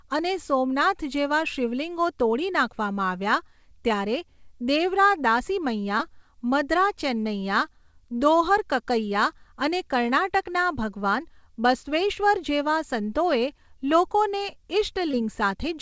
અને સોમનાથ જેવા શિવલિંગો તોડી નાખવામાં આવ્યા, ત્યારે દેવરા દાસિમૈયા, મદરા ચેન્નઈયા, દોહર કક્કૈયા અને કર્ણાટકના ભગવાન બસવેશ્વર જેવા સંતોએ લોકોને ઈષ્ટલિંગ સાથે